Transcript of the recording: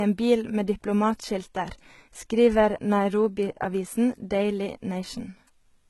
en bil med diplomatskilter, skriver Nairobi-avisen Daily Nation.